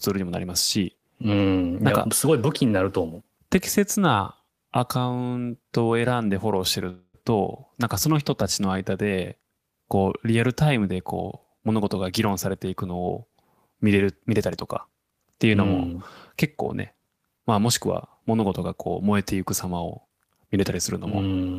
ツールにもなりますし、うん、なんか、すごい武器になると思う。適切なアカウントを選んでフォローしてると、なんかその人たちの間で、こう、リアルタイムでこう、物事が議論されていくのを見れる、見れたりとかっていうのも、結構ね、まあもしくは物事がこう燃えていく様を見れたりするのも、